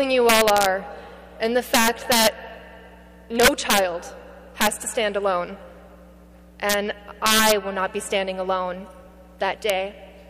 you all are, and the fact that no child has to stand alone, and I will not be standing alone that day.